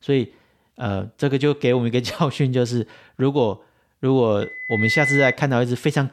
所以呃，这个就给我们一个教训，就是如果如果我们下次再看到一只非常